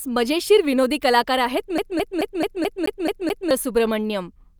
मजेशीर विनोदी कलाकार आहेत सुब्रमण्यम.